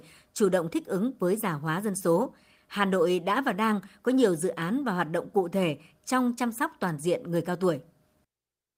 chủ động thích ứng với già hóa dân số – Hà Nội đã và đang có nhiều dự án và hoạt động cụ thể trong chăm sóc toàn diện người cao tuổi.